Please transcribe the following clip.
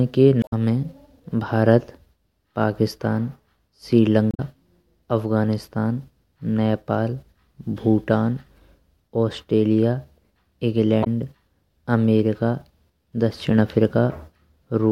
के नाम हैं Bharat, Pakistan, Sri Lanka, Afghanistan, Nepal, Bhutan, Australia, England, America, दक्षिण अफ्रीका,